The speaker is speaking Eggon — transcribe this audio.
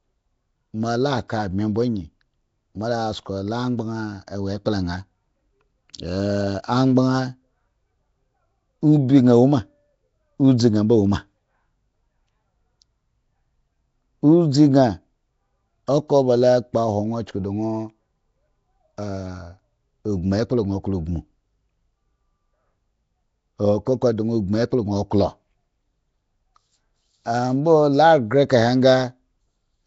mo aya aka buni mbo ayin asko la angban wo ekapla an angba n obgan a woma odzi ga a mbo woma odzi gan oko ba lo kpo hwo won chuku da won gbmu ekpla ba won owo gbmu koko da won gbmu ellpla ba won klo ambo loghre eka he nga